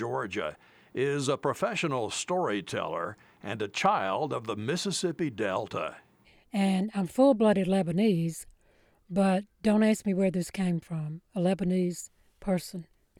Georgia, is a professional storyteller and a child of the Mississippi Delta. And I'm full blooded Lebanese, but don't ask me where this came from a Lebanese person